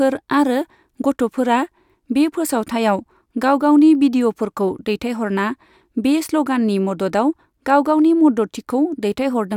आरो गथ'फोरा बे फोसावथायाव गावगावनि बिदिअफोरखौ दैथायहरना बे स्लगाननि मददाव गाव गावनि मददथिखौ दैथायहरदोंमोन।